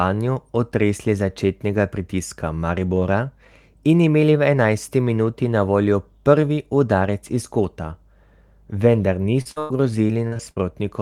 otresli začetnega pritiska Maribora in imeli v enajsti minuti na voljo prvi udarec iz kota, vendar niso ogrozili nasprotnikovih